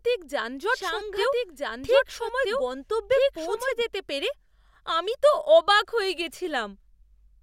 সাঙ্ঘাতিক যানজট সত্ত্বেও ঠিক সময়ে গন্তব্যে পৌঁছে যেতে পেরে আমি তো অবাক হয়ে গেছিলাম!